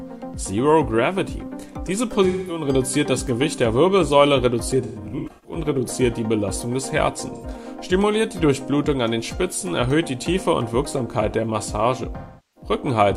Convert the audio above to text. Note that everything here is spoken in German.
Zero Gravity. Diese Position reduziert das Gewicht der Wirbelsäule, reduziert den Blutdruck und reduziert die Belastung des Herzens, stimuliert die Durchblutung an den Spitzen, erhöht die Tiefe und Wirksamkeit der Massage. Rückenheizung.